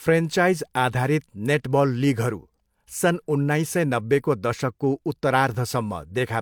फ्रेन्चाइजआधारित netball लिगहरू सन् उन्नाइस सय नब्बेको दशकको उत्तरार्धसम्म देखा